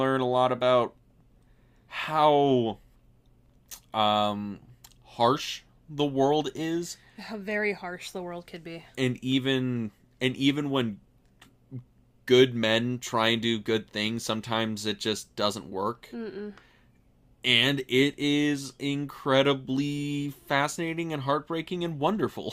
learn a lot about how um, harsh the world is. How very harsh the world could be. And even and even when good men try and do good things, sometimes it just doesn't work. Mm-mm. And it is incredibly fascinating and heartbreaking and wonderful.